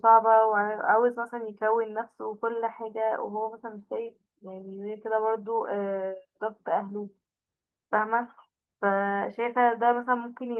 صعبه وعاوز مثلا يكون نفسه وكل حاجه وهو مثلا شايف يعني زي كده برضه آه، ضغط اهله فاهمه فشايفه ده مثلا ممكن